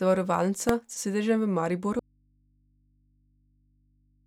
Zavarovalnica s sedežem v Mariboru